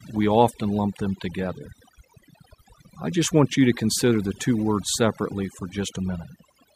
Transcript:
we often lump them together. I just want you to consider the two words separately for just a minute.